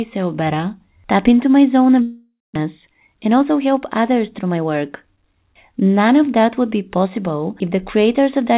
myself better, tap into my zone of genius, and also help others through my work. None of that would be possible if the creators of that